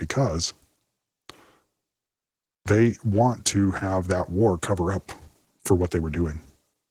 because they want to have that war cover up for what they were doing.